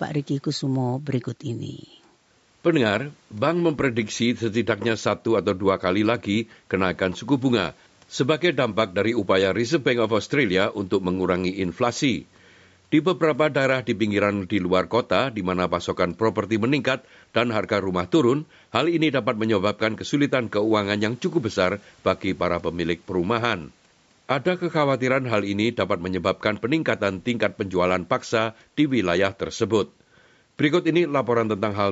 Riki Kusumo berikut ini. Pendengar, bank memprediksi setidaknya satu atau dua kali lagi kenaikan suku bunga sebagai dampak dari upaya Reserve Bank of Australia untuk mengurangi inflasi. Di beberapa daerah di pinggiran di luar kota, di mana pasokan properti meningkat dan harga rumah turun, hal ini dapat menyebabkan kesulitan keuangan yang cukup besar bagi para pemilik perumahan. Ada kekhawatiran hal ini dapat menyebabkan peningkatan tingkat penjualan paksa di wilayah tersebut. Berikut ini laporan tentang hal